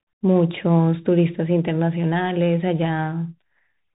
muchos turistas internacionales allá,